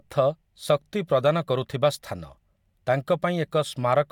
ଅର୍ଥ ଶକ୍ତି ପ୍ରଦାନ କରୁଥିବା ସ୍ଥାନ, ତାଙ୍କ ପାଇଁ ଏକ ସ୍ମାରକ